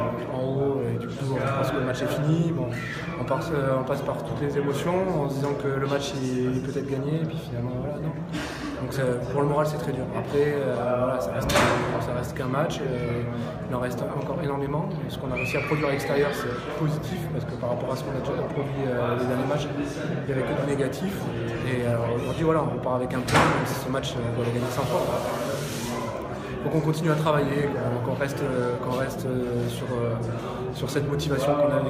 en haut. Et du coup, on pense que le match est fini. Bon, on, passe, euh, on passe par toutes les émotions en se disant que le match est peut-être gagné. Et puis finalement, voilà, donc pour le moral, c'est très dur. Après, euh, ça reste, qu'un match. Euh, il en reste encore énormément. Ce qu'on a réussi à produire à l'extérieur, c'est positif parce que par rapport à ce qu'on a déjà produit euh, les derniers matchs, il n'y avait que du négatif. Et aujourd'hui, voilà, on part avec un point, ce match, on gagner 100 fois. faut qu'on continue à travailler, qu'on reste, sur, cette motivation qu'on